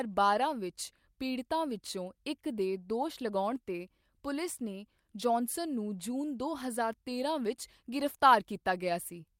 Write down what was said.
ਬਾਰਾਂ ਵਿੱਚ ਪੀੜਤਾਂ ਵਿਚੋਂ ਇੱਕ ਦੇ ਦੋਸ਼ ਲਗਾਉਣ ਤੇ ਪੁਲਿਸ ਨੇ ਜੌਹਨਸਨ ਨੂੰ ਜੂਨ ਦੋ ਹਜ਼ਾਰ ਤੇਰਾਂ ਵਿੱਚ ਗ੍ਰਿਫਤਾਰ ਕੀਤਾ ਗਿਆ ਸੀ।